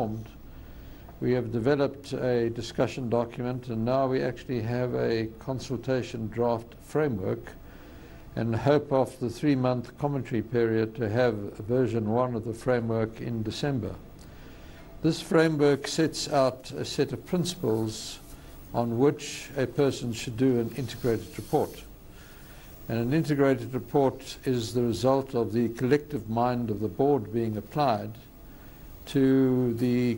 formed, we have developed a discussion document and now we actually have a consultation draft framework and hope after the three-month commentary period to have version one of the framework in December. This framework sets out a set of principles on which a person should do an integrated report. And an integrated report is the result of the collective mind of the board being applied to the